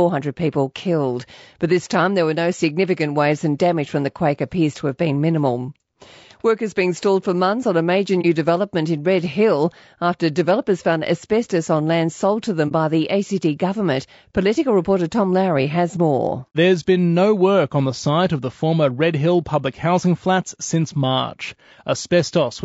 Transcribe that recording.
400 people killed. But this time, there were no significant waves, and damage from the quake appears to have been minimal. Work has been stalled for months on a major new development in Red Hill after developers found asbestos on land sold to them by the ACT government. Political reporter Tom Lowrey has more. There's been no work on the site of the former Red Hill public housing flats since March. Asbestos